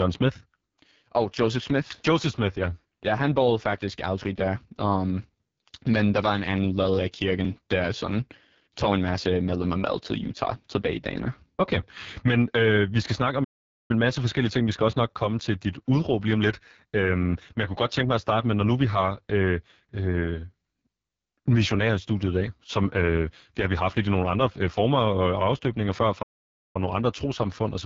John Smith? Og oh, Joseph Smith. Joseph Smith, ja. Ja, han boede faktisk aldrig der. Um, men der var en anden leder af kirken, der sådan tog en masse medlemmer med til Utah tilbage i dagene. Okay, men øh, vi skal snakke om en masse forskellige ting. Vi skal også nok komme til dit udråb lige om lidt. Øhm, men jeg kunne godt tænke mig at starte med, når nu vi har øh, øh, missionærer i studiet i dag, som øh, det har vi haft lidt i nogle andre øh, former og afstøbninger før fra nogle andre trosamfund osv.,